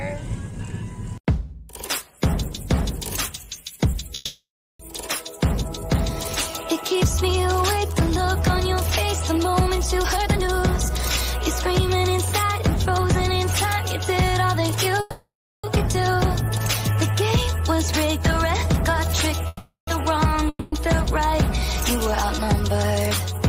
It keeps me away